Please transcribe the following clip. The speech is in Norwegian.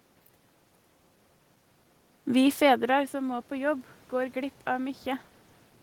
Vi fedrar som må på jobb går glipp av mykje.